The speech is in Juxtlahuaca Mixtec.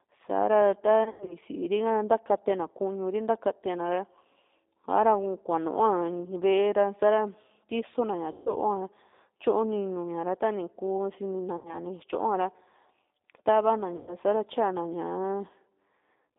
saa´ra tani si´iri kara ntakate na kuñu ri ntakateena ra hará kuanua ve´e ra sa´ra tisona ña tyoa tyoo ni´ñuu ña ra tani ku nisinina ni tyoa ra tavana tyana ña